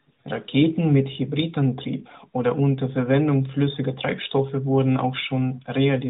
Raketen mit Hybridantrieb oder unter Verwendung flüssiger Treibstoffe wurden auch schon